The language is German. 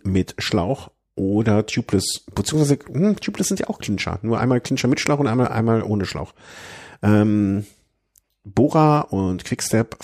mit Schlauch oder Tubeless, beziehungsweise hm, Tubeless sind ja auch Clincher, nur einmal Clincher mit Schlauch und einmal, einmal ohne Schlauch. Ähm, Bora und Quickstep